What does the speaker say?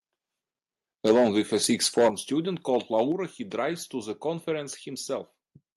Along with a sixth form student called Laura he drives to the Conference himself.